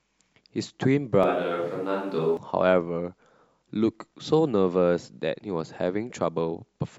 his twin brother Fernando however looked so nervous that he was having trouble